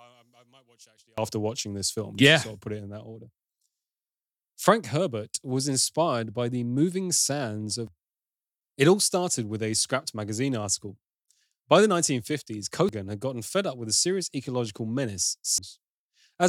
I, I, might watch actually after watching this film. Yeah, sort of put it in that order. Frank Herbert was inspired by the moving sands of It all started with a scrapped magazine article. By the 1950s, coastal Oregon had gotten fed up with a serious ecological menace sand dunes. As